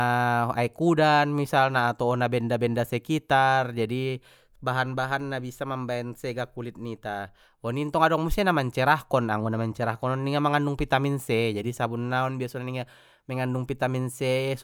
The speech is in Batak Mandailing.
aek udan misalna atau ona benda benda sekitar jadi bahan bahan na bisa mambaen sega kulit nita oni ntong adong muse na mencerahkon anggo na mencerahkon on ningia mangandung vitamin c jadi sabun naon biasona ningia mengandung vitamin c so